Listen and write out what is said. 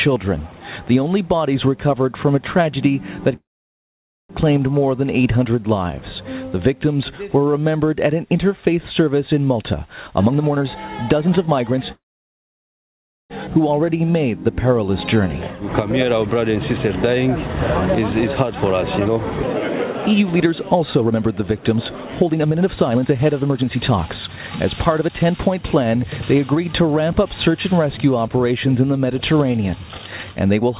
children. The only bodies recovered from a tragedy that claimed more than 800 lives. The victims were remembered at an interfaith service in Malta. Among the mourners, dozens of migrants who already made the perilous journey. We come here, our brother and sister dying. It's is hard for us, you know. EU leaders also remembered the victims, holding a minute of silence ahead of emergency talks. As part of a 10 point plan, they agreed to ramp up search and rescue operations in the Mediterranean. And they will